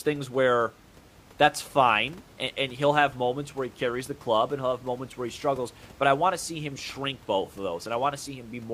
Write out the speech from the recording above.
things where that's fine. And, and, he'll have moments where he carries the club and he'll have moments where he struggles. But I want to see him shrink both of those. And I want to see him be more